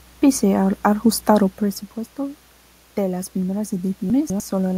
Pese al ajustado presupuesto de las primeras ediciones solo